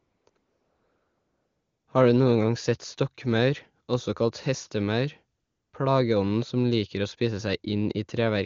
Har du noen gang sett stokkmaur , også kalt hestemaur , plageånden som liker å spise seg inn i